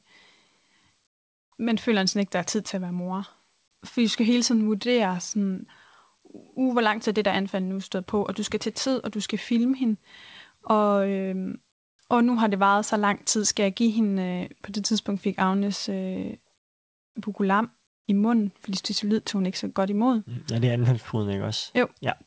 man føler sådan ikke, der er tid til at være mor. For du skal hele tiden vurdere sådan, uh, hvor lang tid det der anfald nu stod på, og du skal til tid, og du skal filme hende. Og, øh, og nu har det varet så lang tid, skal jeg give hende, øh, på det tidspunkt fik Agnes øh, bukulam i munden, fordi stysolid tog hun ikke så godt imod. Mm, ja, det er anfaldspuden, ikke også? Jo. Ja.